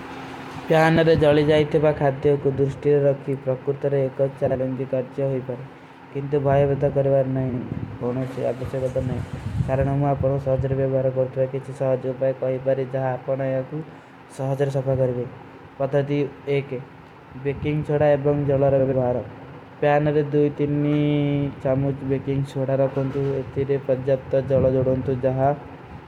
ପ୍ଯାନରେ ଜଲୀ ଜାଯତେ ପା ଖାଦ୍ଯୋ କୋ ଦୁର୍ଷ୍ଟୀର ରଖେ, ପ୍ରକୁର୍ତରେ ଏକ ଚାଲୋଂଗୀ କରଚେ ହୋଈବାର। କିଂଦ ଭାଯ ବଦା କରଵାର ନହୀଂ ହୋନେ ସେ, ଆପକେ ସେ ବଦା ନହୀଂ। ପ୍ରକୁର୍ତରେ ଆପକେ ପା ଖାଦ୍ଯୋ କୋ ଦୁର୍ଷ୍ଟୀର ରଖେ, ପ୍ରକୁର୍ତରେ ଆପକେ ପା ଖାଦ୍ଯୋ କୋ ଦୁର୍ଷ୍ଟୀର ରଖେ। ପ୍ରକୁର୍ତରେ ଆପକେ ପା ଖାଦ୍ଯୋ କୋ ଦୁର୍ଷ୍ଟୀର ରଖେ, ପ୍ରକୁର୍ତରେ ଆପକେ ପା ଖାଦ୍ଯୋ କୋ ଦୁର୍ଷ୍ଟୀର ରଖେ। ପ୍ରକୁର୍ତରେ ଆପକ ପ୍ରକୁର୍ତରେ ଆପକେ ପା ଖାଦ୍ଯୋ କୋ ଦୁର୍ଷ୍ଟୀର ରଖେ, ପ୍ରକୁର୍ତରେ ଆପକେ ପା ଖାଦ୍ଯୋ କୋ ଦୁର୍ଷ୍ଟୀର ରଖେ। ପ୍ରକୁର୍ତରେ ଆପକେ ପା ଖାଦ୍ଯୋ କୋ ଦୁର୍ଷ୍ଟୀର ରଖେ, ପ୍ରକୁର୍ତରେ ଆପକେ ପା ଖାଦ୍ଯୋ କୋ ଦୁର୍ଷ୍ଟୀର ରଖେ, ପ୍ରକୁର୍ତରେ ଆପକେ